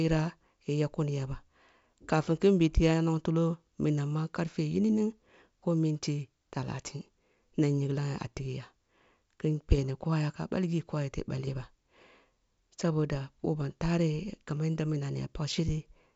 hira ya yak kuniya ba kafun kun biticiya ka nong tudo minam ma karfe yininin who minti takrin na nyinglam a tigiya kin peni ko aya balgi ko ayete baleh ba, sabida boh bantare kaman yanda mu nani npak shiri